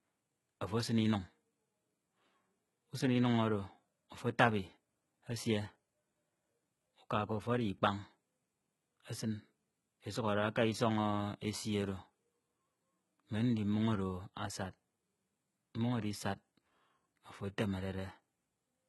ofo esin inuñ usin inuñ oro ofo atabi ufabi esie uka ko afo ada ikpañ esin esukbode aka isọñ esi oro mme ndi mmoñ oro asad mmoñ oro isad afo etemerede